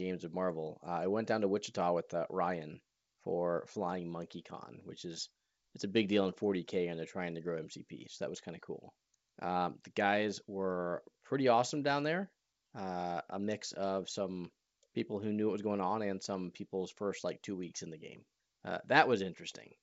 games of Marvel, uh, I went down to Wichita with uh, Ryan for Flying Monkey Con, which is it's a big deal in 40k, and they're trying to grow MCP, so that was kind of cool. Um, the guys were pretty awesome down there. Uh, a mix of some people who knew what was going on and some people's first like two weeks in the game. Uh, that was interesting